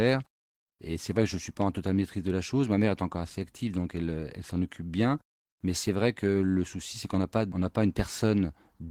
père. Et c'est vrai que je ne suis pas en totale maîtrise de la chose. Ma mère est encore assez active, donc elle s'en occupe bien. Mais c'est vrai que le souci, c'est qu'on n'a pas, on n'a pas une personne